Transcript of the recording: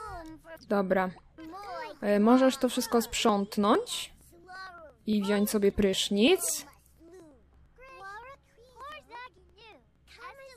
Dobra. E, możesz to wszystko sprzątnąć i wziąć sobie prysznic.